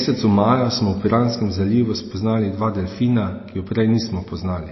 mesecu maju smo v Piranskem zalivu spoznali dva delfina, ki ju prej nismo poznali.